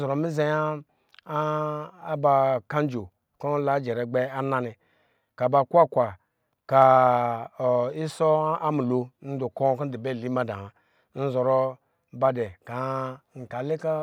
zɔrɔ mizɛ kanɔo kɔ la jɛrɛ gbɛ ana nɛ kaba kwakwa, ka isɔ amulo ndɔ kɔɔ kɔ n du bɛ li mada, nzɔrɔ ba dɛ ka alɛ kɔ